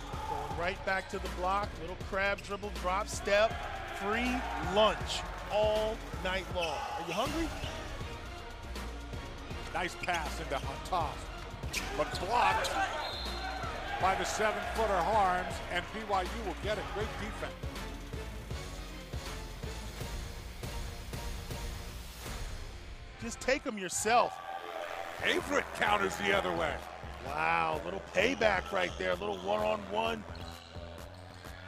Going right back to the block, little crab dribble, drop step, free lunch all night long. Are you hungry? Nice pass into Hontas, but blocked by the seven-footer Haarms, and BYU will get a great defense. Just take them yourself. Favorite counters the other way. Wow, little payback right there, little one-on-one. -on -one.